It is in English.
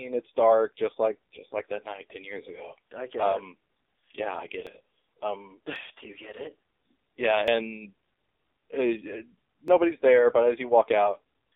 It's dark, just like just like that night ten years ago. I get um, it yeah, I get it. Um, Do you get it? Yeah, and uh, uh, nobody's there, but as you walk out,